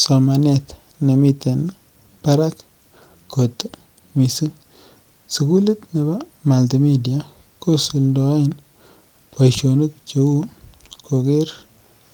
somanet nemiten barak kot missing', sugulit nebo Multimedia kosuldoen boisionik cheu nebo koker